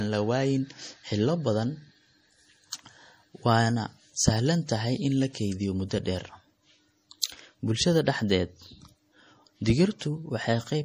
la waayin xillio badan, waana sahlan tahay in la keydiyo muddo dheer. Bulshada dhexdeeda, digirtu waxay qayb